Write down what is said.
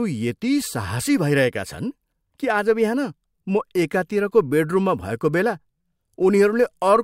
यति साहसी भइरहेका छन् कि आज बिहान म एकातिरको बेडरुममा भएको बेला उनीहरूले